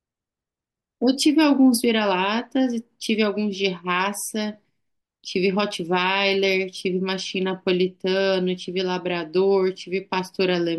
Eu tive alguns vira-latas, e tive alguns de raça, Tive Rottweiler, tive mastim napolitano, tive labrador, tive pastor